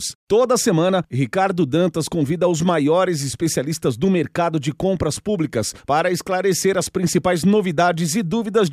Toda semana, Ricardo Dantas convida os maiores especialistas do mercado de compras públicas para esclarecer as principais novidades e dúvidas